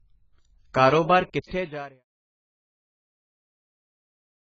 ਕਾਰੋਬਾਰ ਕਿੱਥੇ ਜਾ ਰਿਹਾ ਹੈ, ਇਸ ਬਾਰੇ ਚੰਗੀ ਤਰ੍ਹਾਂ ਸਮਝਣ ਲਈ